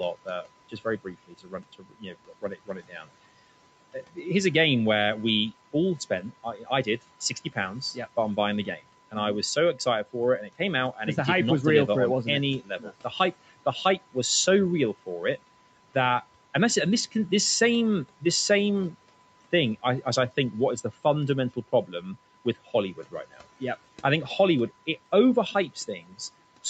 a lot, but just very briefly to run to you know run it run it down. Uh, here's a game where we all spent. I, I did sixty pounds yep. on buying the game, and I was so excited for it, and it came out, and it the hype was real for it, wasn't any it? level. No. The hype, the hype was so real for it that and this and this can, this same this same thing I, as I think what is the fundamental problem with Hollywood right now. Yeah, I think Hollywood it overhypes things